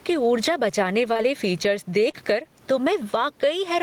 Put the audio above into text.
के ऊर्जा बचाने वाले फीचर्स देख कर तो मैं वाक़ई